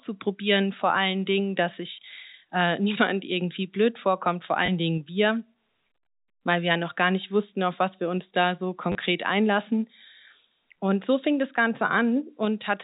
auszuprobieren, vor allen Dingen, dass sich äh, niemand irgendwie blöd vorkommt, vor allen Dingen wir, weil wir ja noch gar nicht wussten, auf was wir uns da so konkret einlassen. Und so fing das Ganze an und